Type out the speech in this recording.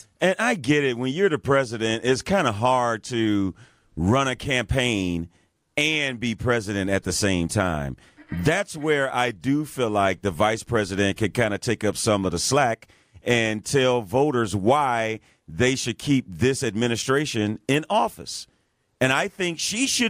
And I get it. When you're the president, it's kind of hard to run a campaign and be president at the same time. That's where I do feel like the vice president can kind of take up some of the slack and tell voters why they should keep this administration in office. And I think she should